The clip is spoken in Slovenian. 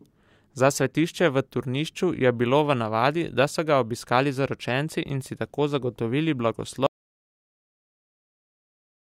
Za svetišče v Turnišču je bilo v navadi, da so ga obiskali zaročenci in si tako zagotovili blagoslov